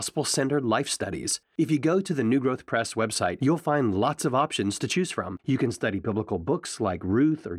Centered Life Studies? If you go to the New Growth Press website, you'll find lots of options to choose from. You can study biblical books like Ruth or